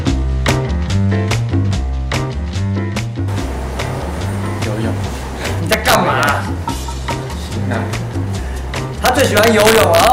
游泳，你在干嘛？行啊，他最喜欢游泳，然后